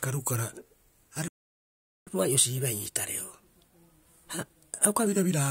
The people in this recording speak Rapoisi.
karukara, aripu ai'osiibai ii tareo. Ha a uka birabira-